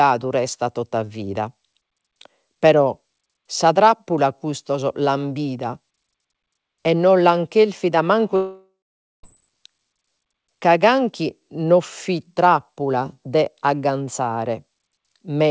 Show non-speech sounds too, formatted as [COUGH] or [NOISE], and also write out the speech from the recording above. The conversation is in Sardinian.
restat tota vida però sa trappula cussos l'an bida, e no l'an cherfida mancu ca [HESITATION] no fit trappula de agganzare,